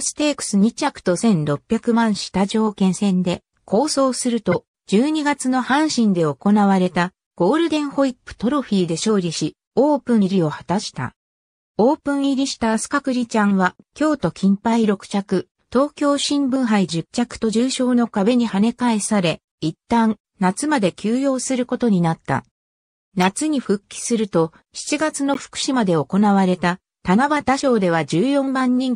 ステークス2着と1600万下条件戦で、構想すると、12月の阪神で行われた、ゴールデンホイップトロフィーで勝利し、オープン入りを果たした。オープン入りしたアスカクリちゃんは、京都金杯6着、東京新聞杯10着と重賞の壁に跳ね返され、一旦、夏まで休養することになった。夏に復帰すると、7月の福島で行われた、七夕賞では14番人